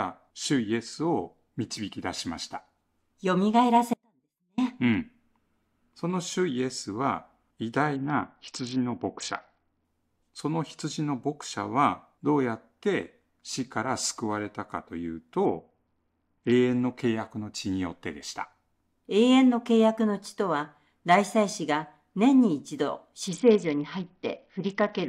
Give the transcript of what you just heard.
ら主イエスを導き出しました。蘇らせね。うん。その主イエスは偉大な羊の牧者。その羊の牧者はどうやって死から救われたかというと、永遠の契約の地によってでした。永遠の契約の地とは、大祭司が年に一度死聖所に入って振りかけ